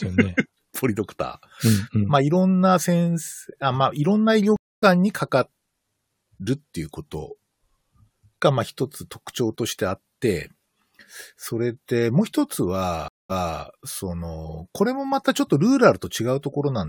よね。ポリドクター。うんうん、まあ、いろんな先生、あまあ、いろんな医療関にかかるっていうことが、まあ、一つ特徴としてあって、それで、もう一つは、その、これもまたちょっとルーラルと違うところなん